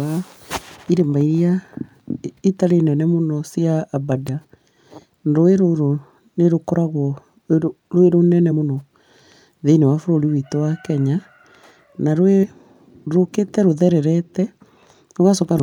wa irĩma iria itarĩ nene mũno cia Aberdare, rũĩ rũrũ nĩ rũkoragwo rwĩ rũnene mũno thĩiniĩ wa bũrũri witũ wa Kenya, na rwĩ, rũkĩte rũthererete, rũgacoka